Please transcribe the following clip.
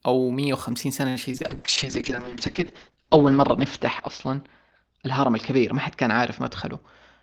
أو مئة وخمسين سنة شيء زي شي زي كذا ماني متأكد أول مرة نفتح أصلا الهرم الكبير ما حد كان عارف مدخله